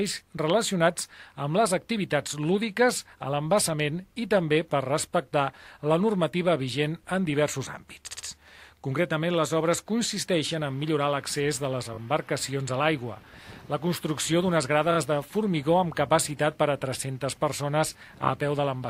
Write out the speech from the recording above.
relacionats amb les activitats lúdiques a l'embassament i també per respectar la normativa vigent en diversos àmbits. Concretament, les obres consisteixen en millorar l'accés de les embarcacions a l'aigua, la construcció d'unes grades de formigó amb capacitat per a 300 persones a peu de